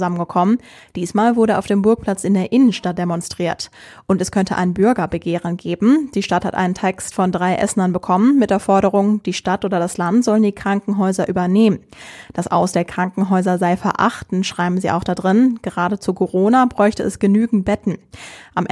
zusammengekommen. Diesmal wurde auf dem Burgplatz in der Innenstadt demonstriert. Und es könnte ein Bürgerbegehren geben. Die Stadt hat einen Text von drei Essenern bekommen mit der Forderung, die Stadt oder das Land sollen die Krankenhäuser übernehmen. Das Aus der Krankenhäuser sei verachten, schreiben sie auch da drin. Gerade zu Corona bräuchte es genügend Betten. Am